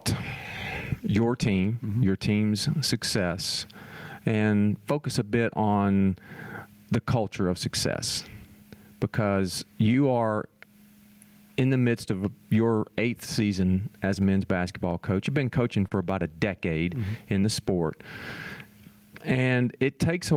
your team, mm-hmm. your team's success, and focus a bit on the culture of success because you are in the midst of your eighth season as men's basketball coach. You've been coaching for about a decade mm-hmm. in the sport. And it takes a